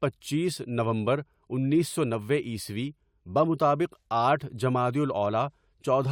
پنچیس ؍نومبر انیس سو نوے عیسوی بمطابق آٹھ ؍جمادی الاولیٰ چودہ